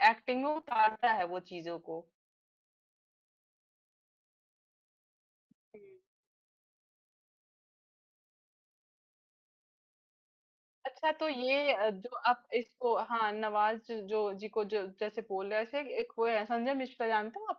acting में उतारता है वो चीजों को हम्म, अच्छा तो ये अ, जो आप इसको हाँ नवाज जो जो- जी को जो जैसे बोल रहे थे एक वो है संजय मिश्रा जानते हो आप